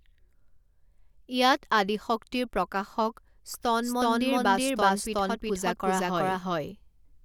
ইয়াত আদি শক্তিৰ প্ৰকাশক স্তন মন্দিৰ বা স্তন পীঠত পূজা কৰা হয়।